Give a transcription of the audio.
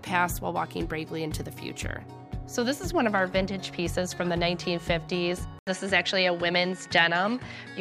past while walking bravely into the future. So this is one of our vintage pieces from the 1950s. This is actually a women's denim. You